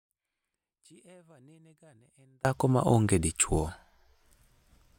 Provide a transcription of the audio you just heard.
dhako maonge dichwo.